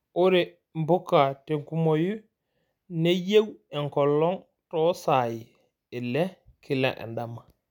Ore mpuka tenkumoi neyieu enkolong' too sai ile kila endama.